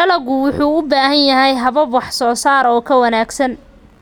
Dalaggu wuxuu u baahan yahay habab wax soo saar oo ka wanaagsan.